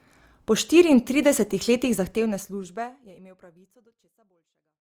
Po štiriintridesetih letih zahtevne službe je imel pravico do česa boljšega.